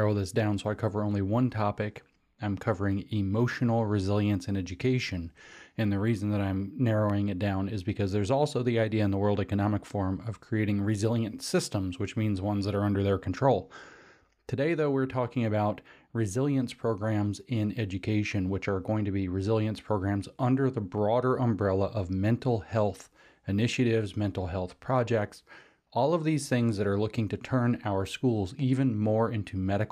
this down so I cover only one topic I'm covering emotional resilience in education. And the reason that I'm narrowing it down is because there's also the idea in the World Economic Forum of creating resilient systems, which means ones that are under their control. Today, though, we're talking about resilience programs in education, which are going to be resilience programs under the broader umbrella of mental health initiatives, mental health projects, all of these things that are looking to turn our schools even more into medical